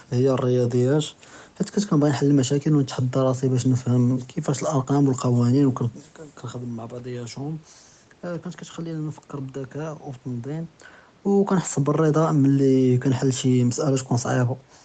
הִי אֶלְרִיַּاضִיָּאת, כַּאנְت כַּאנְחֵבּ נְחַלֶּל מַשָּׁاكִיל וְנְתַחַדֵּי רַאסִי בַּאש נְפְהַם כִּיפַאש אֶלְאַרְקָאם וְאֶלְקְוַאנִין וְכַאנְخְדֵם מַע בְּעְדִיַאתְהוּם, פַּפּ כָּאן תְּכַלִּינִי נְפַכְּּר בְּדַכַּא' וְתַנְדִ'ים וְכַאנְחִסּ בְּאֶלְרִדַּא מֵלִי כַּאנְחַל שִי מַסְאַאלָה תְּכּוּן צְעִיבָה,